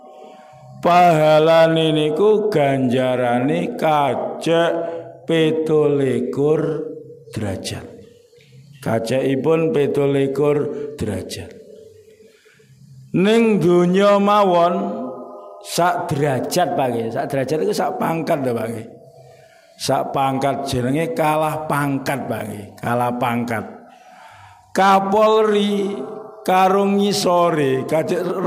pahalane niku ganjarane kacek 17 derajat kacaipun petulikur derajat Neng donya mawon sak derajat pagi sak derajat itu sak pangkat deh pagi sak pangkat jenenge kalah pangkat pagi kalah pangkat Kapolri karungi sore kacek rong